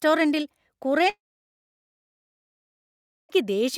റെസ്റ്റോറന്‍റിൽ കുറെ എനിക്ക് ദേഷ്യം